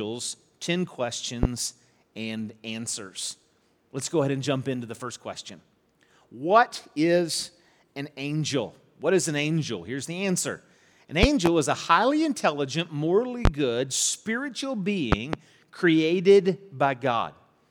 10 Questions and Answers. Let's go ahead and jump into the first question. What is an angel? What is an angel? Here's the answer An angel is a highly intelligent, morally good, spiritual being created by God.